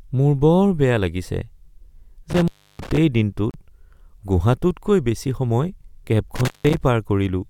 মোৰ বৰ বেয়া লাগিছে গোটেই দিনটোত গুহাটোতকৈ বেছি সময় কেবখনতেই পাৰ কৰিলোঁ।